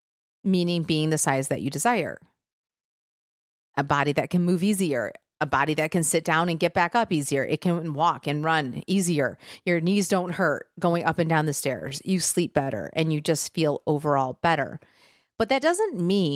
Meaning being the size that you desire a body that can move easier, a body that can sit down and get back up easier. It can walk and run easier. Your knees don't hurt going up and down the stairs. You sleep better and you just feel overall better. But that doesn't mean